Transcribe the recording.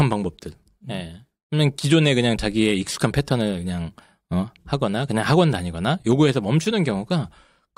방법들. 예. 그냥 기존에 그냥 자기의 익숙한 패턴을 그냥 어, 하거나 그냥 학원 다니거나 요거에서 멈추는 경우가